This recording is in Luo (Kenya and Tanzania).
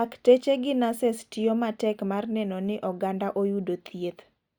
Lakteche gi nases tiyo matek mar neno ni oganda oyudo thieth.